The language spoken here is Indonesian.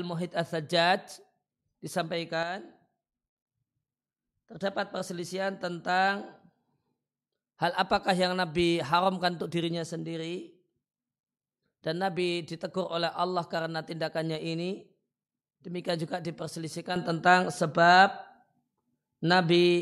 Al-Muhid As-Sajjad disampaikan terdapat perselisihan tentang hal apakah yang Nabi haramkan untuk dirinya sendiri dan Nabi ditegur oleh Allah karena tindakannya ini demikian juga diperselisihkan tentang sebab Nabi